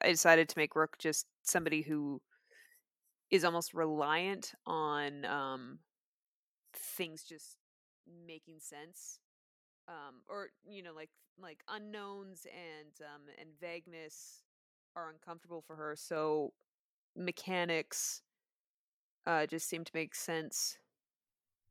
I decided to make Rook just somebody who is almost reliant on um, things just making sense um or you know like like unknowns and um and vagueness are uncomfortable for her so mechanics uh just seem to make sense